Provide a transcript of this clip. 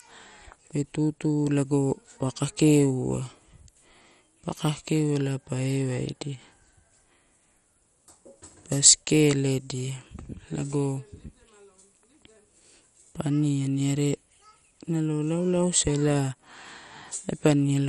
Pe tutu lago pa kakeo oua, pa kake aia ela pa ewaidia pa sekeledia lago pa aniani are nalo laulausa ela epani